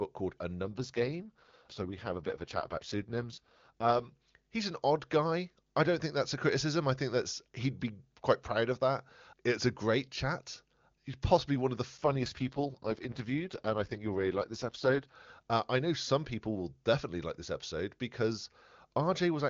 book called A Numbers Game. So we have a bit of a chat about pseudonyms. Um, he's an odd guy. I don't think that's a criticism. I think that's he'd be quite proud of that. It's a great chat. He's possibly one of the funniest people I've interviewed, and I think you'll really like this episode. Uh, I know some people will definitely like this episode because RJ was